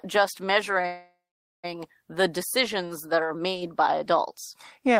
just measuring the decisions that are made by adults. Yeah,